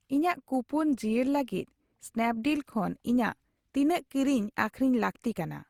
ᱤᱧᱟᱜ ᱠᱩᱯᱚᱱ ᱡᱤᱭᱟᱹᱲ ᱞᱟᱹᱜᱤᱫ ᱥᱱᱟᱯᱰᱤᱞ ᱠᱷᱚᱱ ᱤᱧᱟᱜ ᱛᱤᱱᱟᱹᱜ ᱠᱤᱨᱤᱧ ᱟᱹᱠᱷᱨᱤᱧ ᱞᱟᱹᱜᱛᱤ ᱠᱟᱱᱟ ᱾